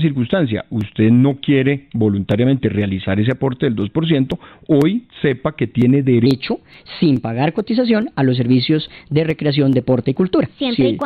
circunstancia usted no quiere voluntariamente realizar ese aporte del 2%, hoy sepa que tiene derecho sin pagar cotización a los servicios de recreación, deporte y cultura. Siempre y